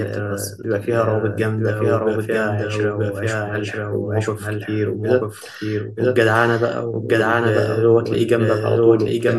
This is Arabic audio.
هي بتبقى ص- ال- بيبقى فيها روابط جامدة وبيبقى فيها عشرة وعيش وملح ومواقف كتير وكده والجدعانة بقى واللي هو تلاقيه